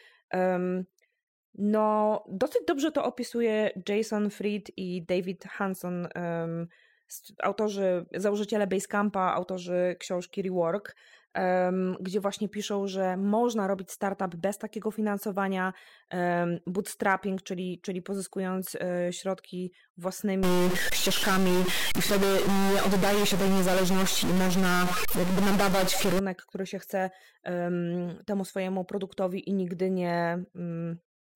Um, no, dosyć dobrze to opisuje Jason Fried i David Hanson. Um, autorzy, założyciele Basecampa, autorzy książki Rework, um, gdzie właśnie piszą, że można robić startup bez takiego finansowania, um, bootstrapping, czyli, czyli pozyskując e, środki własnymi ścieżkami i wtedy nie oddaje się tej niezależności i można jakby nadawać kierunek, który się chce temu swojemu produktowi i nigdy nie, mm,